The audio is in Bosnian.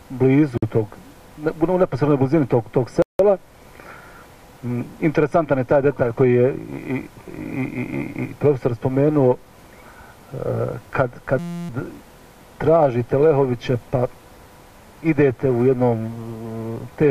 blizu tog, ne, u neposrednoj blizini tog, tog sela. Mm, interesantan je taj detalj koji je i, i, i, i profesor spomenuo e, kad, kad tražite Lehovića pa idete u jednom e,